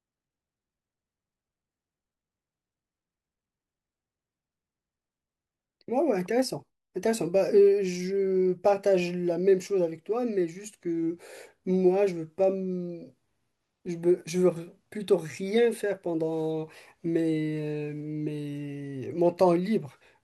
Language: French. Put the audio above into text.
ouais, ouais, intéressant. Intéressant. Bah, euh, je partage la même chose avec toi, mais juste que moi, je veux pas. m- Je veux, je veux plutôt rien faire pendant mes, euh, mes- mon temps libre.